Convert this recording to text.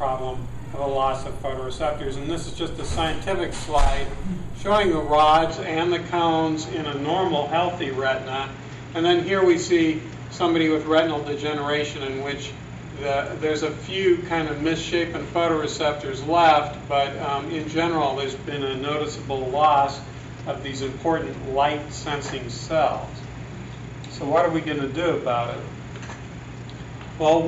problem of a loss of photoreceptors. And this is just a scientific slide showing the rods and the cones in a normal, healthy retina. And then here we see somebody with retinal degeneration in which the, there's a few kind of misshapen photoreceptors left, but um, in general, there's been a noticeable loss of these important light sensing cells. So, what are we going to do about it? Well,